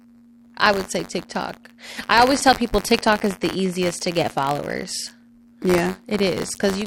I would say TikTok. I always tell people TikTok is the easiest to get followers. Yeah. It is cuz you